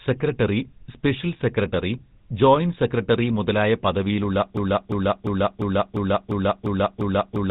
secretary, special secretary, joint secretary മുതലായ പദവിയിലുള്ള chief